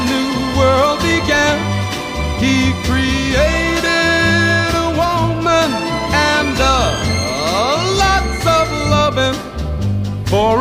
for